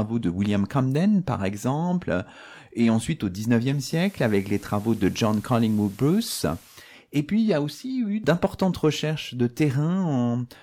travaux de William Camden par exemple euh, et ensuite au 19e siècle avec les travaux de John Collingwood Bruce et puis il y a aussi eu d'importantes recherches de terrain en